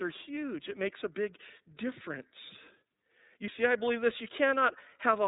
are huge, it makes a big difference. You see, I believe this. You cannot have a